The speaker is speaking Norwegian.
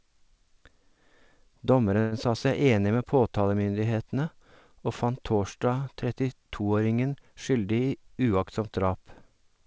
Dommeren sa seg enig med påtalemyndighetene, og fant torsdag 32-åringen skyldig i uaktsomt drap.